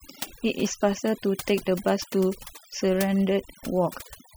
it is faster to take the bus to Serenade Walk